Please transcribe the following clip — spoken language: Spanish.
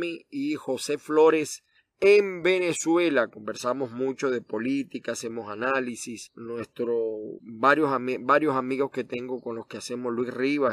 y José Flores en Venezuela. Conversamos mucho de política, hacemos análisis. Nuestro, varios, amigos que tengo con los que hacemos Luis Rivas